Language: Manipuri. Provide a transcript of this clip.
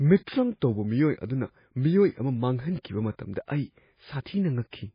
ꯃꯤꯇ꯭ꯔꯪ ꯇꯧꯕ ꯃꯤꯑꯣꯏ ꯑꯗꯨꯅ ꯃꯤꯑꯣꯏ ꯑꯃ ꯃꯥꯡꯍꯟꯈꯤꯕ ꯃꯇꯝꯗ ꯑꯩ ꯁꯥꯊꯤꯅ ꯉꯛꯈꯤ ꯫